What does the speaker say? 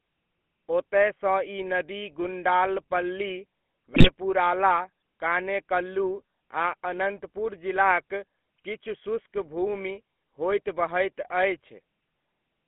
ओतयसँ ई नदी गुण्डालपल्ली, वेपुराला, कानेकल्लू आ अनन्तपुर जिलाक किछु शुष्क भूमि होइत बहैत अछि।